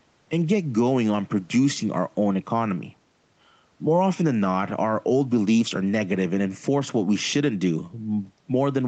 and get going on producing our own economy. More often than not, our old beliefs are negative and enforce what we shouldn't do more than